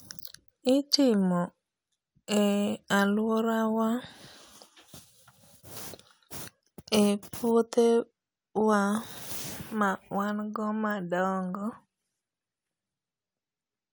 itimo e aluorawa e puothe wa ma wan go madongo.